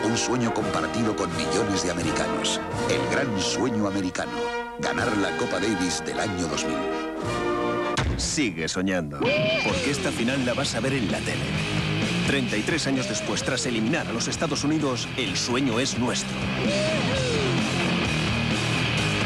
un sueño compartido con millones de americanos. El gran sueño americano, ganar la Copa Davis del año 2000. Sigue soñando, porque esta final la vas a ver en la tele. 33 años después, tras eliminar a los Estados Unidos, el sueño es nuestro.